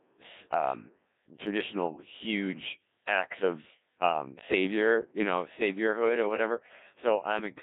um, traditional huge acts of um, savior, you know, saviorhood or whatever. So I'm